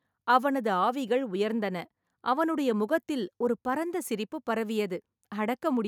அவனது ஆவிகள் உயர்ந்தன, அவனுடைய முகத்தில் ஒரு பரந்த சிரிப்பு பரவியது, அடக்க